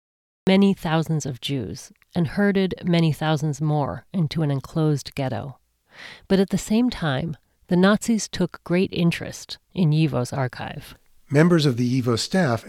murdered many thousands of Jews and herded many thousands more into an enclosed ghetto. But at the same time, the Nazis took great interest in Yivo's archive. Members of the YIVO staff